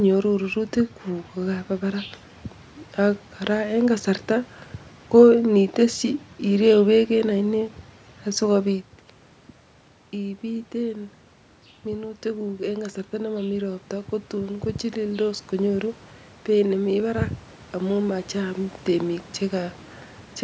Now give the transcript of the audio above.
inyoru rurutiguk kokakapa parak, ak kora en kasarta ko initesyi ireu peek en ainet asikopiit ipiten minutiguk en kasarta ne momi ropta kotun kochilildos konyoru peit nemi parak amun machang' temiik